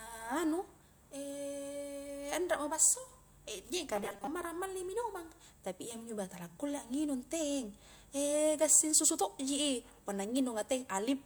anu, anre mo basso, nyengka di alfamart ammali minumang, tapi iyaminjo bela tala kulle a nginung teng, gasing susu tokji i, punna nginunga teng a